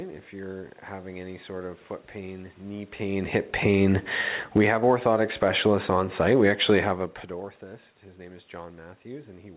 if you're having any sort of foot pain, knee pain, hip pain we have orthotic specialists on site. We actually have a podorthist. His name is John Matthews, and he